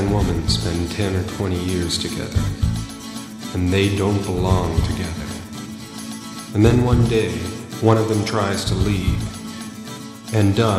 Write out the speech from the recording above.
and woman spend 10 or 20 years together, and they don't belong together. And then one day, one of them tries to leave, and